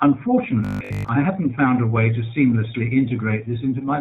Unfortunately, I haven't found a way to seamlessly integrate this into my